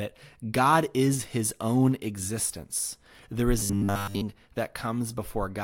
it God is his own existence. There is nothing that comes before